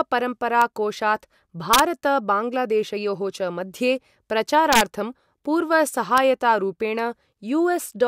परम्परा कोषात् भारत बाङ्ग्लादेशयोः च मध्ये प्रचारार्थं, पूर्वसहायतारूपेण यु.एस्.डालार